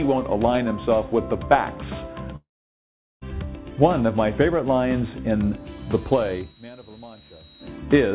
won't align himself with the facts One of my favorite lines in the play, Man of La Mancha, is,